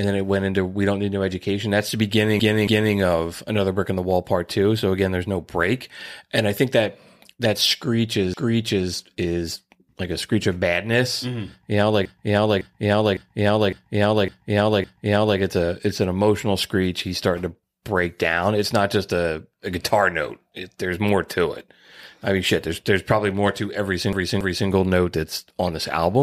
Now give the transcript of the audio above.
then it went into we don't need no education that's the beginning of another brick in the wall part two so again there's no break and i think that that screech is is like a screech of badness. Mm-hmm. You know, like it's a it's an emotional screech. He's starting to break down. It's not just a, a guitar note. It, there's more to it. I mean, shit. There's there's probably more to every single note that's on this album.